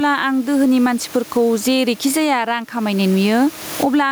आं दोहोनि मानसिफोरखौ जेरैखिजाया रां खामायनाय नुयो, अब्ला